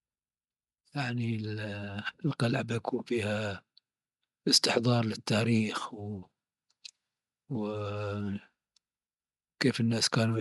يعني القلعة بيكون فيها إستحضار للتاريخ وكيف الناس كانوا